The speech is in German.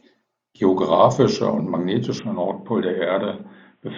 Geographischer und magnetischer Nordpol der Erde befinden